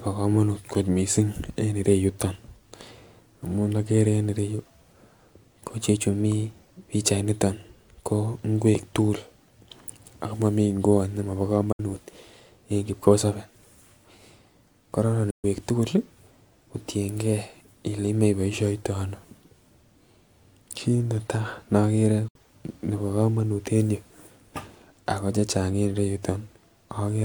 komonut kot missing en ireyuton amun okere en ireyuu ko chechu Mii pichainiton ko ingwek tukuk ako momii ngwot nemobo komonut en kipkosobe kororon ingwek tukuk lii kotiyengee ele imoiboishoitono. Kit netai nekore nebo komonut en ireyuu ako chechang en ireyuton okere